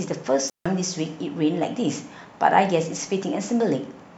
is the first time this week it rained like this but I guess it's fitting and symbolic